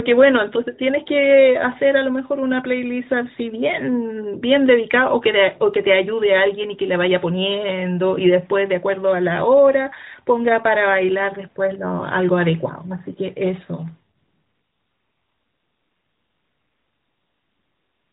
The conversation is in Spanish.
que bueno, entonces tienes que hacer a lo mejor una playlist así bien, bien dedicada o que, de- o que te ayude a alguien y que la vaya poniendo y después, de acuerdo a la hora, ponga para bailar después lo- algo adecuado. Así que eso,